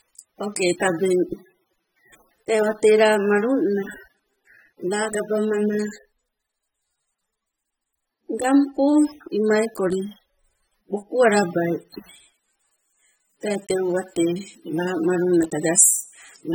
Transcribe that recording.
Okei tabeng tee wate lamalunna langabamana ngangpo imaikoli woku walabai, tee teu wate lamalunna tagas